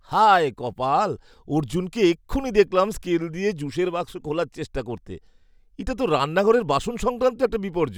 হায় কপাল! অর্জুনকে এক্ষুণি দেখলাম স্কেল দিয়ে জুসের বাক্স খোলার চেষ্টা করতে। এটা তো রান্নাঘরের বাসন সংক্রান্ত একটা বিপর্যয়।